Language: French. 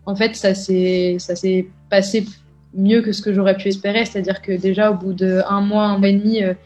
en fait, ça s'est passé mieux que ce que j'aurais pu espérer. C'est-à-dire que déjà, au bout d'un mois, un mois et demi, euh,